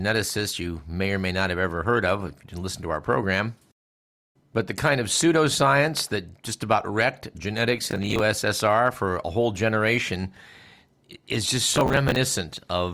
geneticist you may or may not have ever heard of if you didn't listen to our program. But the kind of pseudoscience that just about wrecked genetics in the USSR for a whole generation is just so reminiscent of